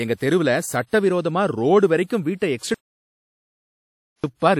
எங்க தெருவுல சட்டவிரோதமா ரோடு வரைக்கும் வீட்டை எக்ஸ்டெண்ட் கடுப்பா